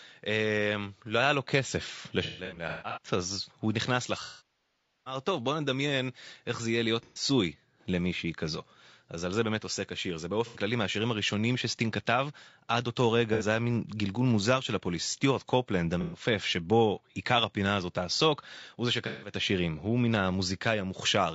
אה, לא היה לו כסף לשלם לאחת, אז הוא נכנס לחדר טוב, בוא נדמיין איך זה יהיה להיות נשוי למישהי כזו. אז על זה באמת עוסק השיר. זה באופן כללי מהשירים הראשונים שסטין כתב, עד אותו רגע זה היה מין גלגול מוזר של הפוליס. סטיוארט קופלנד המתופף, שבו עיקר הפינה הזאת תעסוק, הוא זה שכתב את השירים. הוא מן המוזיקאי המוכשר,